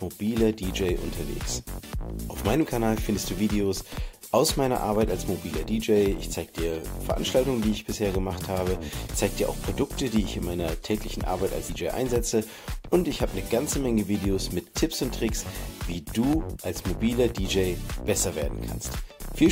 mobiler DJ unterwegs. Auf meinem Kanal findest du Videos aus meiner Arbeit als mobiler DJ. Ich zeige dir Veranstaltungen, die ich bisher gemacht habe. zeige dir auch Produkte, die ich in meiner täglichen Arbeit als DJ einsetze. Und ich habe eine ganze Menge Videos mit Tipps und Tricks, wie du als mobiler DJ besser werden kannst. Viel